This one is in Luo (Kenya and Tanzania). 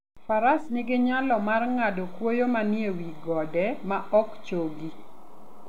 Faras nigi nyalo mar ng'ado kwoyo manie wi gode ma ok chogi.